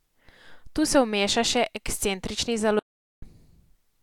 Tu se vmeša še ekscentrični založnik ...